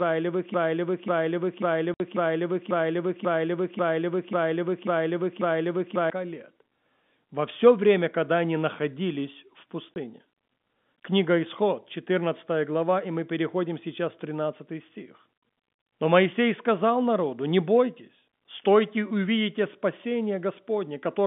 Израилевых сорока лет, во все время, когда они находились в пустыне. Книга Исход, 14 глава, и мы переходим сейчас в 13 стих. Но Моисей сказал народу, не бойтесь, стойте и увидите спасение Господне, которое